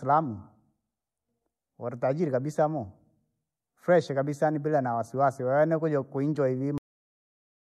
daslamu. Woritajiri kabisa moo, bila na wasiwasi wene kuja kuinjoi vii